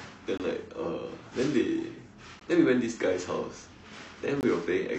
then like uh then they then we went this guy's house then we were playing